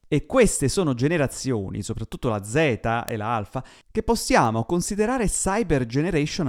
E queste sono generazioni, soprattutto la Z e la Alfa, che possiamo considerare cyber generation